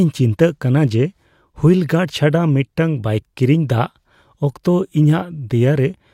ᱪᱤᱱᱛᱟᱹ ᱠᱟᱱᱟ ᱡᱮ ᱦᱩᱭᱤᱞ ᱜᱟᱨᱰ ᱪᱷᱟᱰᱟ ᱢᱤᱫᱴᱟᱝ ᱵᱟᱭᱤᱠ ᱠᱤᱨᱤᱧ ᱫᱟᱜ ᱚᱠᱛᱚ ᱤᱧᱟᱹᱜ ᱫᱮᱭᱟᱨᱮ